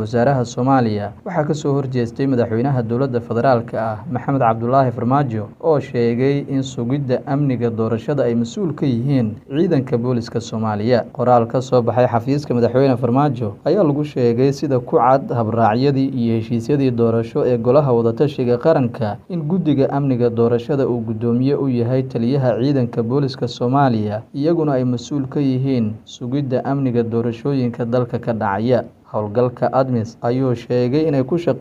wasaaraha soomaaliya waxaa kasoo horjeestay madaxweynaha dowladda federaalka ah maxamed cabdulaahi farmaajo oo sheegay in sugidda amniga doorashada ay mas-uul ka yihiin ciidanka booliska soomaaliya qoraal ka soo baxay xafiiska madaxweyne farmaajo ayaa lagu sheegay sida ku cad habraacyadii iyo heshiisyadii doorasho ee golaha wadatashiga qaranka in guddiga amniga doorashada uu guddoomiye u yahay taliyaha ciidanka booliska soomaaliya iyaguna ay mas-uul ka yihiin sugidda amniga doorashooyinka dalka dagaalka ka dhacaya howlgalka admis ayuu sheegay inay ku